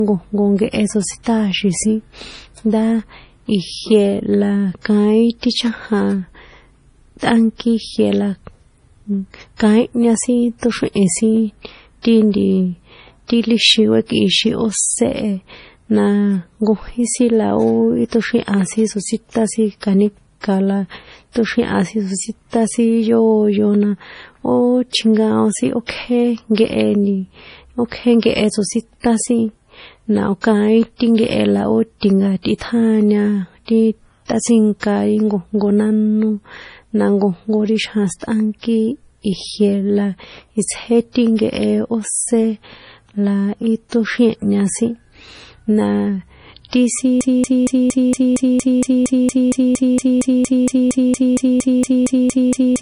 nkojnko nkehe tsotsíṭàaxin sin, ndá ijie la kaín ti chájan, ṭꞌánkí jie la, kaínhña sin tóxríhin sin ti ntiiii, ti líxin kuekꞌixin ósé e, na nkojín sin la ó ṭóxriéha sin tsótsíṭán sin canica la, tóxriéha sin tsotsíṭán sin yóyo na ó chjinkaon sin ókjé nkehe ntii, ókjé nkehe tsotsíṭán sin, na ó kaín ti nkehe la ó tinkatꞌiṭjáña ti, tꞌátsínka ri nkojnko nánó na nkojnko ri xjan sítꞌánkí ijie la itsjé ti nkehe ó ósé la í ṭóxriènhña sin, na ti sin,